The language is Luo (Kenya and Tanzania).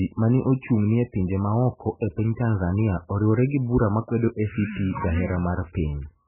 mani e ochunig ni e pinije maoko e piniy tanizaniia oriwore gi bura makwedo ACT jahera mar piniy